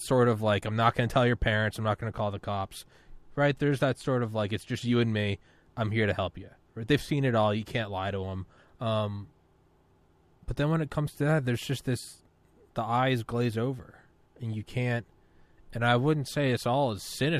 sort of like, I'm not gonna tell your parents, I'm not gonna call the cops, right? There's that sort of like, it's just you and me. I'm here to help you. Right? They've seen it all. You can't lie to them. um, but then when it comes to that, there's just this the eyes glaze over and you can't and I wouldn't say it's all as sinister